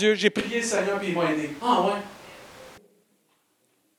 Dieu, j'ai prié le Seigneur, puis il m'a aidé. Ah ouais.